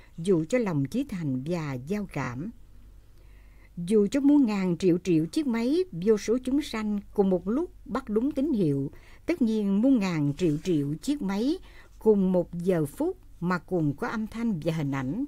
dù cho lòng chí thành và giao cảm dù cho muôn ngàn triệu triệu chiếc máy vô số chúng sanh cùng một lúc bắt đúng tín hiệu tất nhiên muôn ngàn triệu triệu chiếc máy cùng một giờ phút mà cùng có âm thanh và hình ảnh